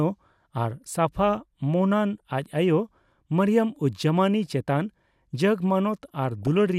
ᱟᱨ ᱥᱟᱯᱷᱟ ᱢᱚᱱᱟᱱ ᱟᱡ ᱟᱭᱳ ᱢᱟᱨᱤᱭᱚᱢᱼᱩᱡᱼᱡᱟᱢᱟᱱᱤ ᱪᱮᱛᱟᱱ ᱡᱟᱜ ᱢᱟᱱᱚᱛ ᱟᱨ ᱫᱩᱞᱟᱹᱲ